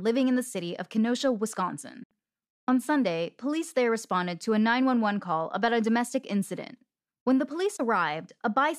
living in the city of Kenosha, Wisconsin. On Sunday, police there responded to a 911 call about a domestic incident. When the police arrived, a